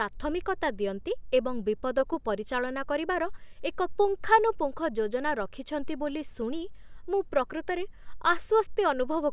ପ୍ରାଥମିକତା ଦିଅନ୍ତି ଏବଂ ବିପଦକୁ ପରିଚାଳନା କରିବାର ଏକ ପୁଙ୍ଖାନୁପୁଙ୍ଖ ଯୋଜନା ରଖିଛନ୍ତି ବୋଲି ଶୁଣି ମୁଁ ପ୍ରକୃତରେ ଆଶ୍ୱସ୍ତି ଅନୁଭବ